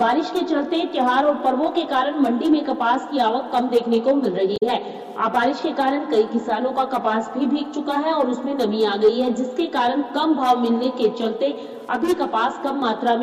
बारिश के चलते त्योहार और पर्वों के कारण मंडी में कपास की आवक कम देखने को मिल रही है बारिश के कारण कई किसानों का कपास भी भीग चुका है और उसमें नमी आ गई है जिसके कारण कम भाव मिलने के चलते अभी कपास कम मात्रा में